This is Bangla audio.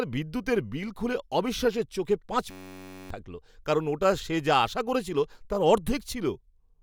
বিদ্যুতের বিল খুলে অবিশ্বাসের চোখে পাঁচ থাকলো, কারণ ওটা সে যা আশা করেছিল তার অর্ধেক ছিল।